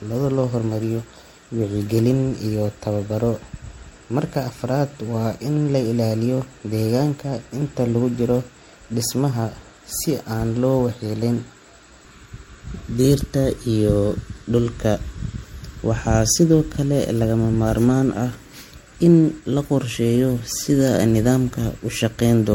oo loo marayo wacyigelin iyo tababarro. Marka afraad, waa in la ilaaliyo deegaanka inta lagu jiro dhismaha, si aan loo waxyeelayn dhirta iyo dhulka. Waxaa sidoo kale lagama maarmaan ah in la qorsheeyo sida nidaamku u shaqeyn